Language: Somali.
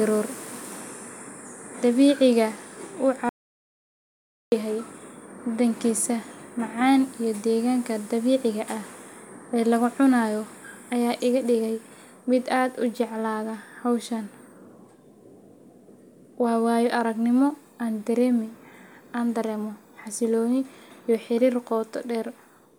garoor. Dabiiciga uu leeyahay, dhadhankiisa macaan iyo deegaanka dabiiciga ah ee lagu cunayo ayaa iga dhigay mid aad u jeclaada hawshan. Waa waayo-aragnimo aan dareemo xasillooni iyo xiriir qoto dheer